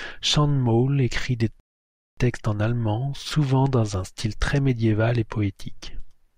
Schandmaul écrit des textes en allemand, souvent dans un style très médiéval et poétique.